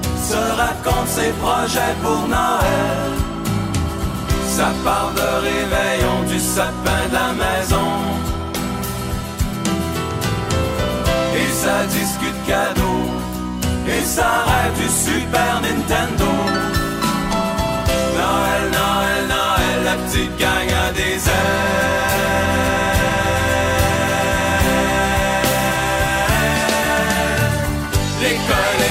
se raconte ses projets pour Noël. sa part de réveillon du sapin de la maison. Et ça discute cadeau. Et ça rêve du Super Nintendo. Noël, Noël, Noël, la petite gagne